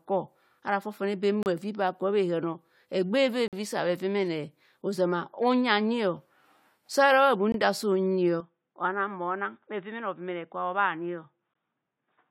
roko ara. fofone bem bhaa bhaku bha hehaa. a. Egbee evevi sa bhe. evimene. Ozama nya- anyi o. saara bha bhunda so unyi. Ani mo onang bhevimene evimene. kwa bho bhani o.